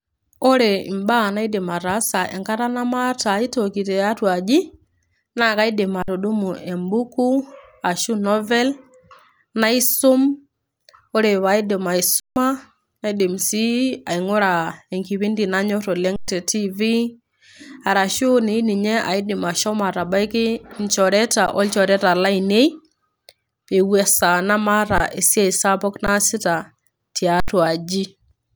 Ore imbaa naidim atasa enkata nemaata aitoki tiatua aji naa kaidim atudumu embuku ashu novel naisum, ore paidip aisuma naidim sii aingura enkipindi nanyor te tivii ,arshu dii ninye aidim ashomo atabaiki nchoreta, olchoreta lainei esaa nemaata esiai sapuk naasita tiatua aji.